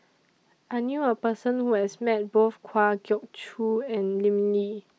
I knew A Person Who has Met Both Kwa Geok Choo and Lim Lee